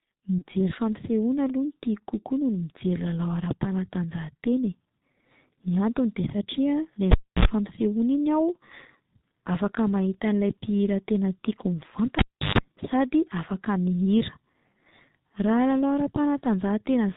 Mijery fampisehoana aloha no tiako kokoa noho ny mijery lalao ara-panatanjahantena e, ny antony de satria 'lay fampisehoana iny aho afaka mahita an'ilay mpihira tena tiako mivantana sady afaka mihira, raha lalao ara-panatanjahantena